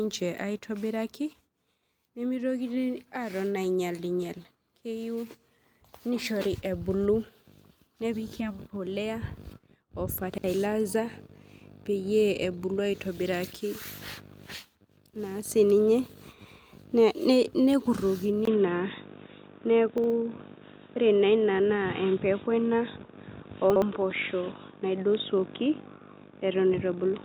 aitobiraki nemeyieu nitokini ainyal nishori nebulu nepiki empolea o fertiliser pebulu aitobiraki nassininye nekurokini naa neaku ore ena na empeku naompoisho naidosuoki atan ituebulu.